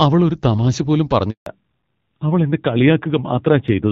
അവൾ ഒരു തമാശ പോലും പറഞ്ഞില്ല, അവൾ എന്നെ കളിയാക്കുക മാത്രാ ചെയ്തത്.